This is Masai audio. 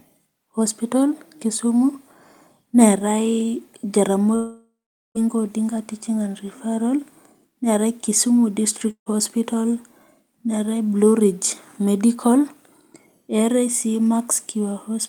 hospital Kisumu neetae jaramogi oginga odinga teaching and referral neetae Kisumu district hospital neetae blue ridge medical eetae sii max cure